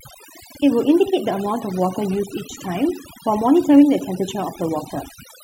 it will indicate the amount of water used each time while monitoring the temperature of the water